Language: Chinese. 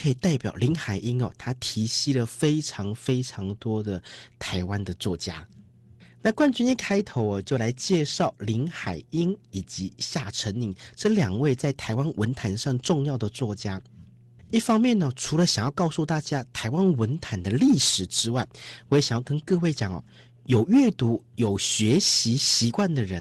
可以代表林海音哦，他提携了非常非常多的台湾的作家。那冠军一开头哦，就来介绍林海音以及夏承宁这两位在台湾文坛上重要的作家。一方面呢，除了想要告诉大家台湾文坛的历史之外，我也想要跟各位讲哦，有阅读、有学习习惯的人